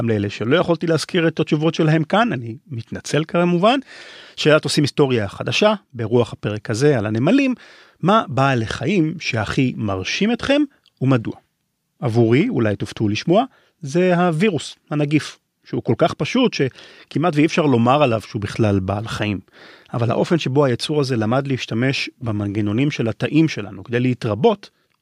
לאלה שלא יכולתי להזכיר את התשובות שלהם כאן, אני מתנצל כמובן. שאלת עושים היסטוריה חדשה, ברוח הפרק הזה על הנמלים, מה בעל החיים שהכי מרשים אתכם ומדוע? עבורי, אולי תופתעו לשמוע, זה הווירוס, הנגיף, שהוא כל כך פשוט שכמעט ואי אפשר לומר עליו שהוא בכלל בעל חיים. אבל האופן שבו היצור הזה למד להשתמש במנגנונים של התאים שלנו כדי להתרבות,